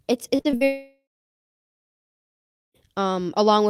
it's it's a very um, along